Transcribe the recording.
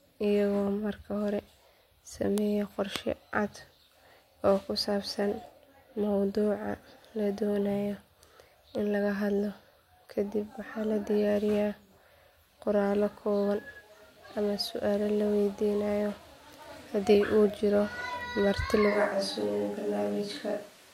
iyagoo marka hore sameeya qorshe cad oo ku saabsan mowduuca la doonayo in laga hadlo kadib waxa la diyaariyaa qoraallo kooban ama su’aalo la weydiinayo haddii uu jiro marti lagu casuumay barnaamijka